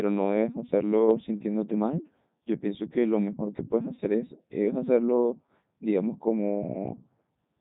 no debes hacerlo sintiéndote mal. Yo pienso que lo mejor que puedes hacer es, es hacerlo, digamos, como